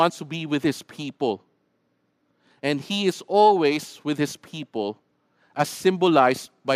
wants to be with his people. And he is always with his people, as symbolized by